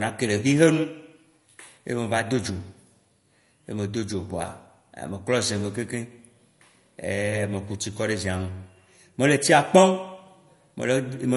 anake le xixenu ye me va do dzo, ye me do dzo kpoa, me klɔ ze me kekeŋ, ye me ku tsi kɔɖe zea me. Me le tsia kpom, mele